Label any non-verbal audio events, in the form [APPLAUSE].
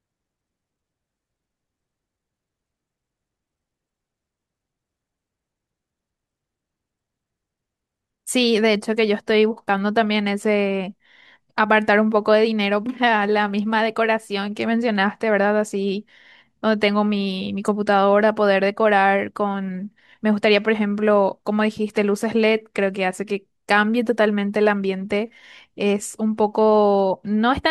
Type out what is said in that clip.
Sí, de hecho que yo estoy buscando también ese... apartar un poco de dinero [LAUGHS] para la misma decoración que mencionaste, ¿verdad? Así donde tengo mi, mi computadora, poder decorar con... Me gustaría, por ejemplo, como dijiste, luces LED, creo que hace que cambie totalmente el ambiente. Es un poco... No es tan